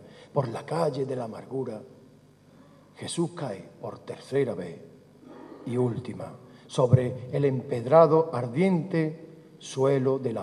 por la calle de la amargura, Jesús cae por tercera vez y última, sobre el empedrado ardiente suelo de la